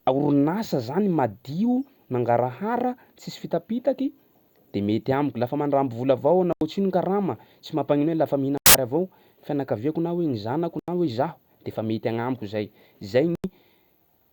a- orinasa zany madio mangarahara tsisy fitapitaky de mety amiko. Lafa mandramby vola avao aho na ohatrino karama tsy mampagnino lafa mihinam-bary avao fianakaviako na hoe gny zanako hoe zaho de fa mety agnamiko zay. Zay